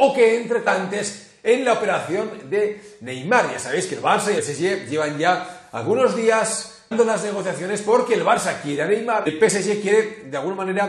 o que entre, antes, en la operación de Neymar. Ya sabéis que el Barça y PSG llevan ya algunos días las negociaciones porque el Barça quiere a Neymar el PSG quiere, de alguna manera,